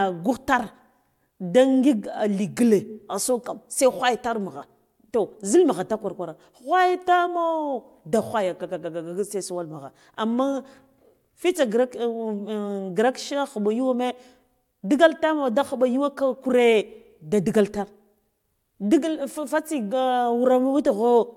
gughtar da ngik li gle aso kam se ghwaitar mughe toh zil mugha da kwir kwara ghwaya tamo da ghwaya gagaga gagaga se sau mugha ammi fitsa ghirak ghrik shek khuɓo yuwe me digal timo da khuɓo yuwe kha kure da digal tamo digal fatai ga wure wit gho